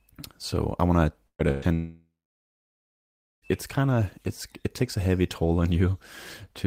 so i want to try to attend it's kind of it's it takes a heavy toll on you